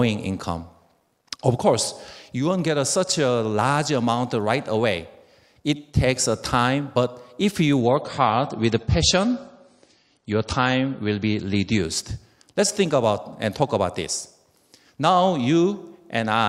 income. Of course, you won't get a, such a large amount right away. It takes a time, but if you work hard with passion, your time will be reduced. Let's think about and talk about this. Now you and